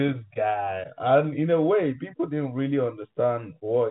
this guy? And in a way, people didn't really understand what it